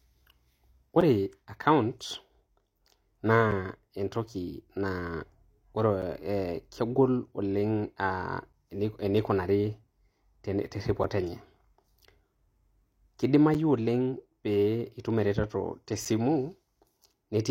Ore account naa entoki naa ore eeh aah, kegol oleng aah eneikunare terripoto enye, keidimayu oleng pee itum eretoto te simu, netii